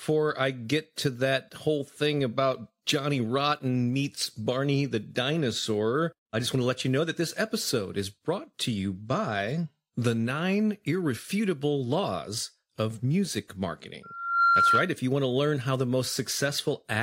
before I get to that whole thing about Johnny Rotten meets Barney the dinosaur, I just want to let you know that this episode is brought to you by the nine irrefutable laws of music marketing. That's right. If you want to learn how the most successful